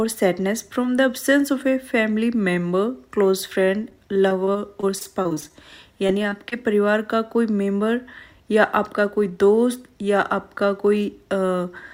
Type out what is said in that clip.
और sadness from the absence of a family member close friend lover और spouse यानी आपके परिवार का कोई मेम्बर या आपका कोई दोस्त या आपका कोई आ,